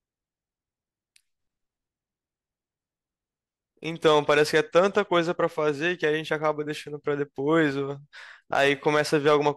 Então, parece que é tanta coisa pra fazer que a gente acaba deixando pra depois, ou... aí começa a ver alguma